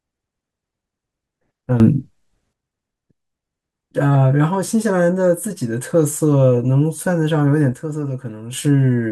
嗯。呃，然后新西兰的自己的特色，能算得上有点特色的，可能是，